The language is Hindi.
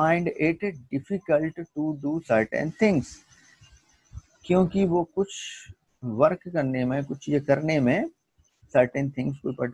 find it difficult to do certain things क्योंकि वो कुछ वर्क करने में कुछ ये करने में सर्टेन थिंग्स कोई